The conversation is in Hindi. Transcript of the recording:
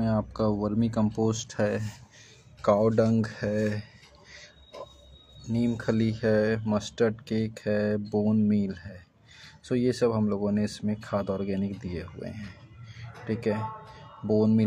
में आपका वर्मी कंपोस्ट है कावडंग है नीम खली है मस्टर्ड केक है बोन मील है सो ये सब हम लोगों ने इसमें खाद ऑर्गेनिक दिए हुए हैं ठीक है बोन मिल